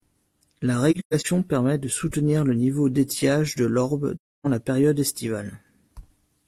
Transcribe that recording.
La régulation permet de soutenir le niveau d’étiage de l'Orb la période estivale.